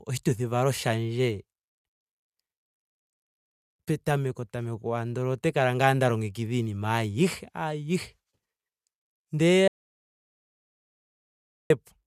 oshituthi valo shandje. petameko tameko andola otandi kala ngaa longekidha iinima ayihe ayihe. Ndele po.